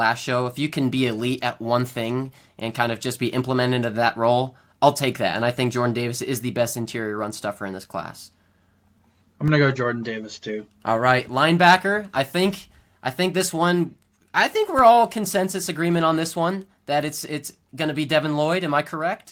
last show, if you can be elite at one thing and kind of just be implemented into that role, I'll take that. And I think Jordan Davis is the best interior run stuffer in this class. I'm going to go Jordan Davis too. All right, linebacker. I think I think this one I think we're all consensus agreement on this one that it's it's going to be Devin Lloyd, am I correct?